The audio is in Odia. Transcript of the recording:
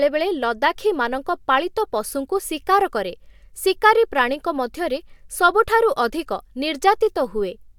ବେଳେବେଳେ ଲଦାଖୀମାନଙ୍କ ପାଳିତ ପଶୁଙ୍କୁ ଶିକାର କରେ, ଶିକାରୀ ପ୍ରାଣୀଙ୍କ ମଧ୍ୟରେ ସବୁଠାରୁ ଅଧିକ ନିର୍ଯାତିତ ହୁଏ ।